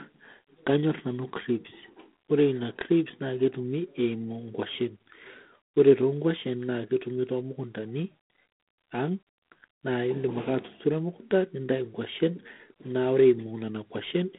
kanyor nanu crips. Ore ina crips na ketumi eimu inkwashen. Ore tonkwashen naa ketumi tomukuntani ang, na idim ake atuturo emukunda nintayu kwashen, na ore nena kwashen